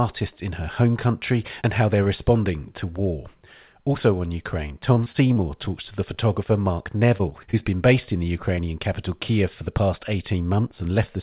artists in her home country and how they're responding to war. Also on Ukraine, Tom Seymour talks to the photographer Mark Neville, who's been based in the Ukrainian capital Kiev for the past 18 months and left the